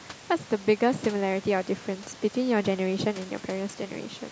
what's the biggest similarity or difference between your generation and your parent's generation